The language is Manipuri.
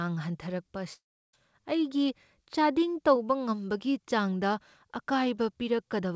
ꯆꯥꯡ ꯍꯟꯊꯔꯛꯄ ꯑꯩꯒꯤ ꯆꯥꯗꯤꯡ ꯇꯧꯕ ꯉꯝꯕꯒꯤ ꯆꯥꯡꯗ ꯑꯀꯥꯏꯕ ꯄꯤꯔꯛꯀꯗꯕ